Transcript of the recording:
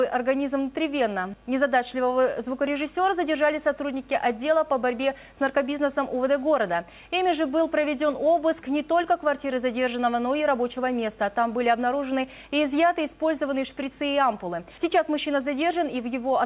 организм внутривенно. Незадачливого звукорежиссера задержали сотрудники отдела по борьбе с наркобизнесом УВД города. Ими же был проведен обыск не только квартиры задержанного, но и рабочего места. Там были обнаружены и изъяты использованные шприцы и ампулы. Сейчас мужчина задержан и в его